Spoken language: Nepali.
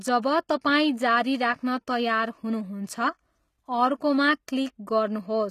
जब तपाईँ जारी राख्न तयार हुनुहुन्छ, 'अर्को' मा क्लिक गर्नुहोस्।